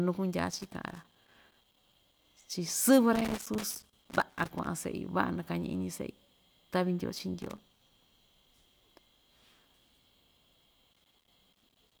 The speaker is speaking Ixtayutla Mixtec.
nu kundyaa‑chi ka'a‑ra chi sɨvɨ ra jesus va'a kua'an se'i va'a nakañi iñi se'i ta'vi ndyoo chi ndyoo,